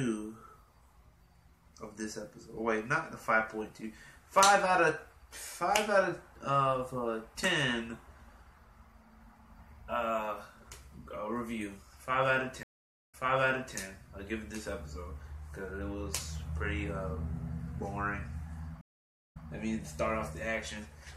of this episode. wait, not the 5.2. 5 out of 5 out of, of uh, 10 uh, a review. 5 out of 10. I'll give it this episode because it was pretty uh, boring. I mean, start off the action.